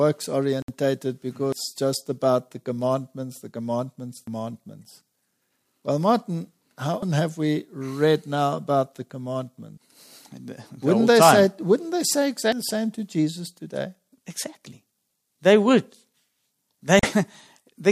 works orientated because it's just about the commandments, the commandments, the commandments. Well, Martin, how often have we read now about the commandments? The, wouldn't they say? Wouldn't they say exactly the same to Jesus today? Exactly, they would. They they